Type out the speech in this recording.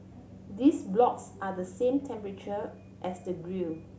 these blocks are the same temperature as the grill